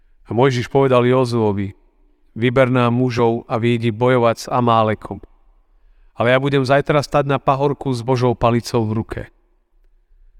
A Mojžiš povedal Jozuovi, vyber nám mužov a vyjdi bojovať s Amálekom. Ale ja budem zajtra stať na pahorku s Božou palicou v ruke.